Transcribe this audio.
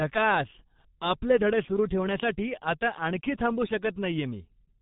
झकास! आपले धडे सुरु ठेवण्यासाठी आता आणखी थांबू शकत नाहीये मी.